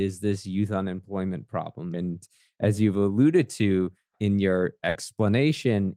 is this youth unemployment problem. And as you've alluded to, in your explanation,